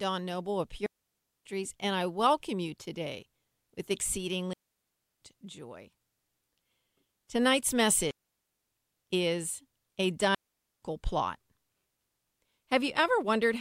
Dawn Noble of Pure Ministries, and I welcome you today with exceedingly joy. Tonight's message is a diabolical plot. Have you ever wondered